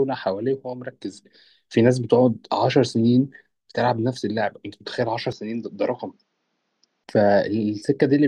حواليه وهو مركز في ناس بتقعد عشر سنين بتلعب نفس اللعبة أنت متخيل عشر سنين ده, ده رقم فالسكة دي اللي